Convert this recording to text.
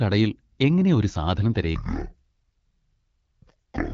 കടയിൽ എങ്ങനെയാ ഒരു സാധനം തിരയുക?